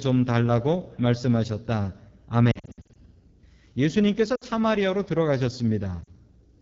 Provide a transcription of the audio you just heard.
좀 달라고 말씀하셨다. 아멘. 예수님께서 사마리아로 들어가셨습니다.